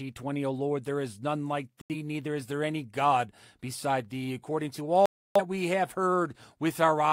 20, O Lord, there is none like thee, neither is there any God beside thee, according to all that we have heard with our